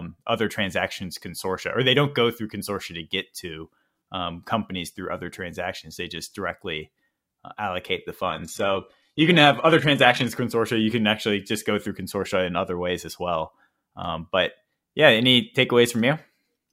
other transactions consortia, or they don't go through consortia to get to um, companies through other transactions. They just directly uh, allocate the funds. So you can have other transactions consortia. You can actually just go through consortia in other ways as well. Um, but yeah, any takeaways from you?